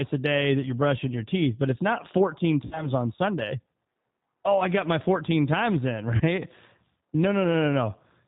a day that brushing your teeth, but it's not 14 on Sunday. Oh, I got my 14 times in, right? No, no, no, no, no.